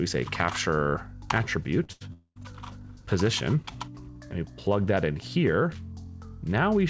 we say capture attribute position, and we plug that in here. Now we